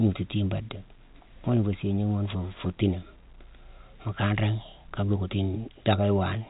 ngnoju tiimbande déck. Ghuna nféé séygna ghune fu-fu tinanma. Mu kanraghi ka dockatine-dhacka iwaane